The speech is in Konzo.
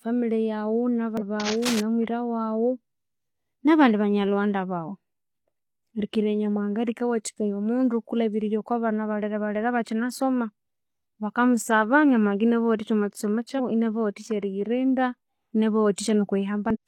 family yaghu nabana baghu na mwira waghu na bandi banyalhughanda baghu erikirirya nyamuhanga rikawathikaya omundu kwilhabirirya okwa bana balherebalhere abakinasoma bakamusaba nyamuhanga inabawathikya omwa kisomo inabawathikya erighirinda inabawathikya no kwiyihamba